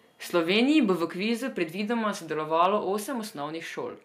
V Sloveniji bo v kvizu predvidoma sodelovalo osem osnovnih šol.